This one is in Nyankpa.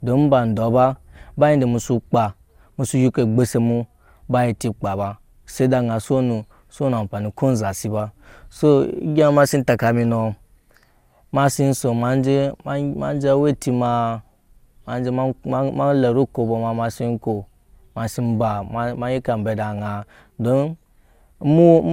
dom ba doba mu ba eti kpa ba eset ede ana so weno so wena amsani ko ezesi ba so egya mase tɛka mino mase son maje-maje awe etima maje ma kpo ma lero okobo mase ko ma emu